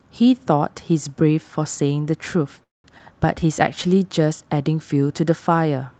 he thought he's brave for saying the truth but he's actually just adding fuel to the fire